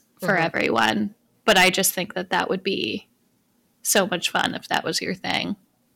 for mm-hmm. everyone. But I just think that that would be so much fun if that was your thing.